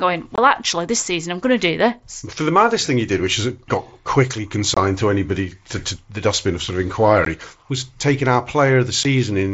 going, well, actually, this season I'm going to do this. For the maddest thing he did, which has got quickly consigned to anybody, to, to the dustbin of sort of inquiry, was taking our player of the season